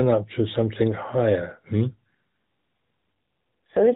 up to something higher. Hmm? So is